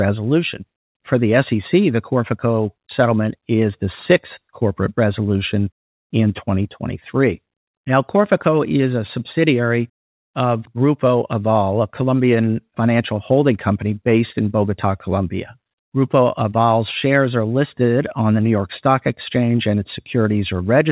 resolution. For the SEC, the Corfico settlement is the sixth corporate resolution in 2023. Now, Corfico is a subsidiary of Grupo Aval, a Colombian financial holding company based in Bogota, Colombia. Grupo Aval's shares are listed on the New York Stock Exchange and its securities are